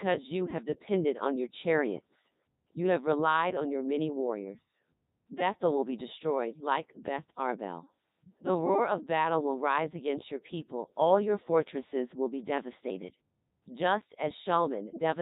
because you have depended on your chariots. You have relied on your many warriors. Bethel will be destroyed like Beth Arbel. The roar of battle will rise against your people. All your fortresses will be devastated, just as Shalman